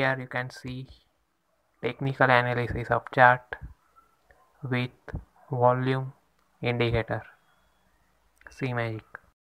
here you can see technical analysis of chart with volume indicator See magic